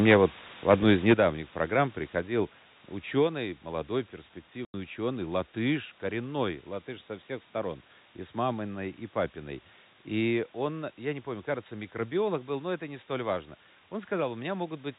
мне вот в одну из недавних программ приходил ученый, молодой, перспективный ученый, латыш, коренной, латыш со всех сторон, и с маминой, и папиной. И он, я не помню, кажется, микробиолог был, но это не столь важно. Он сказал, у меня могут быть